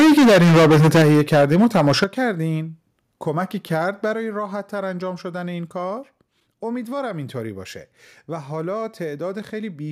که در این رابطه تهیه کردیم و تماشا کردین؟ کمکی کرد برای راحت تر انجام شدن این کار؟ امیدوارم اینطوری باشه و حالا تعداد خیلی